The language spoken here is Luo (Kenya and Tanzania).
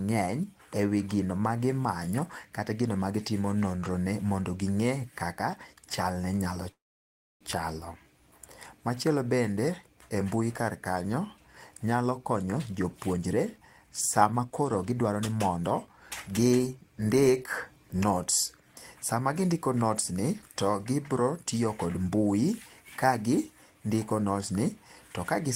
mang'eny ewi gino magimanyo kata gino magitim,o nonro ne mon do ging'e kaka chalne nyalo chalo. Machielo bende e mbui kar kanyo, nyalo konyo jopuonjre sama koro gidwaro ni mondo gindik notes. Sama gindiko notes ni, to gibiro tiyo kod mbui kagindiko notes to